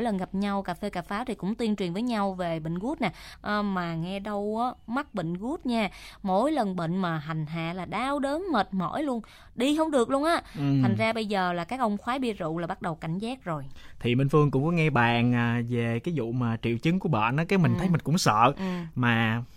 lần gặp nhau cà phê cà pháo thì cũng tuyên truyền với nhau về bệnh gút nè à, mà nghe đâu á mắc bệnh gút nha mỗi lần bệnh mà hành hạ là đau đớn mệt mỏi luôn đi không được luôn á ừ. thành ra bây giờ là các ông khoái bia rượu là bắt đầu cảnh giác rồi thì minh phương cũng có nghe bàn à, về cái vụ mà triệu chứng của bệnh á cái mình ừ. thấy mình cũng sợ ừ. mà